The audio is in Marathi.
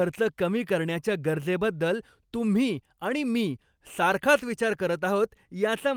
खर्च कमी करण्याच्या गरजेबद्दल तुम्ही आणि मी सारखाच विचार करत आहोत याचा